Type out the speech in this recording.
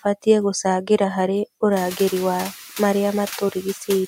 mabatiĩ gũcangĩra harĩ ũrangĩri wa marĩa matũrigicĩirie.